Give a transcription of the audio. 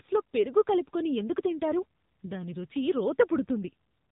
ఓట్స్లో పెరుగు కలుపుకొని ఎందుకు తింటారు? దాని రుచి రోత పుడుతుంది.